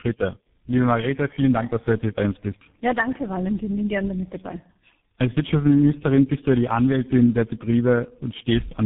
Schritte, Liebe Margarete, vielen Dank, dass du heute bei uns bist. Ja, danke, Valentin, bin gerne mit dabei. Als Wirtschaftsministerin bist du ja die Anwältin der Betriebe und stehst an